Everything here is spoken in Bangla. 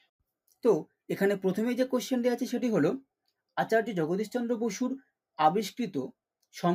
তো এখানে প্রথমে যে কোশ্চেনটি আছে সেটি হলো আচার্য জগদীশচন্দ্র বসুর আবিষ্কৃত